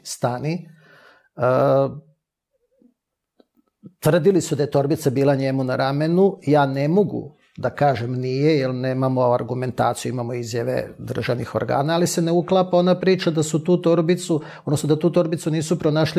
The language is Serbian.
stani, uh, Tvrdili su da je torbica bila njemu na ramenu, ja ne mogu da kažem nije, jer nemamo argumentaciju, imamo izjave državnih organa, ali se ne uklapa ona priča da su tu torbicu, odnosno da tu torbicu nisu pronašli